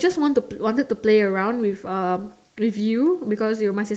just want to just wanted to play around with you cause I'm with my sister